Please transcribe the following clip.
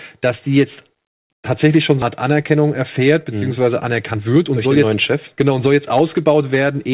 dass die jetzt tatsächlich schon Art Anerkennung erfährt, mhm. beziehungsweise anerkannt wird und Durch soll jetzt, genau, und soll jetzt ausgebaut werden,